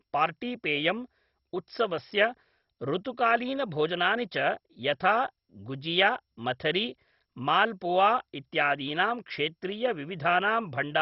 पार्टीपेयम्, उत्सवस्य ऋतुकालीनभोजनानि च यथा गुजिया, मथरी, मालपुआ इत्यादीनां क्षेत्रीयविविधानां भण्डारं